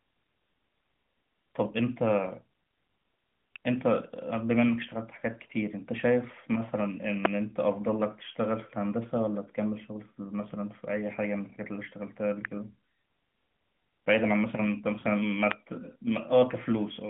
طب انت انت بما انك اشتغلت حاجات كتير انت شايف مثلا ان انت أفضل لك تشتغل في الهندسة ولا تكمل شغل في مثلا في أي حاجة من الحاجات اللي اشتغلتها قبل كده؟ بعيدا عن مثلا انت مثلا ما, ت... ما... اه كفلوس